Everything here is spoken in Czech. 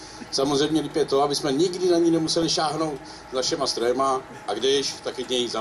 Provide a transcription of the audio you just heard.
samozřejmě lípě to, aby jsme nikdy na ní nemuseli šáhnout s našima strojema a když, tak i něj